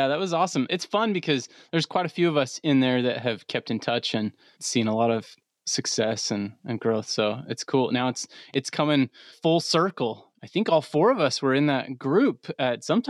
that was awesome. It's fun because there's quite a few of us in there that have kept in touch and seen a lot of success and, and growth. So it's cool. Now it's it's coming full circle. I think all four of us were in that group at some